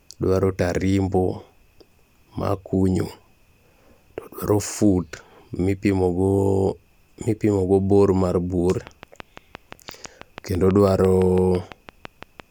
dwaro tarimbo mar kunyo. To dwaro fut mipimo go bor mar bur, kendo dwaro